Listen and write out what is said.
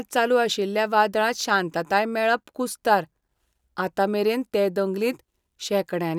चालू आशिल्ल्या वादळांत शांताताय मेळप कुस्तार, आतां मेरेन ते दंगलींत शेकड्यांनी